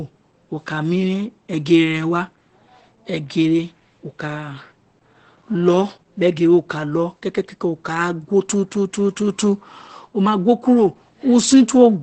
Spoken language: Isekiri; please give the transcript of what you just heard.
wo ka mu egere, wo ka lo biri egere, wo kalo kekeke wo ka gwo o ma guo kuro urun ti wo